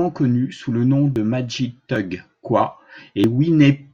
connu sous le nom madjid-tugh-qua et